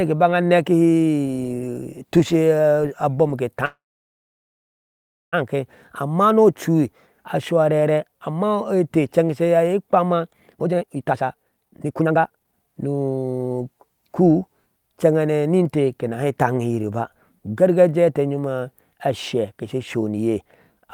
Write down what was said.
ke banna anekihe atusha abom ke taashe, amma ni ocui asho areare amma e inte nceŋ she hak ekpamma, iyo ujee itasha ni ikuyanga ni uku inceŋhanei ni inte ke nahe etanniyir ba ugargajiya ete nyom ashɛ she shoni iyee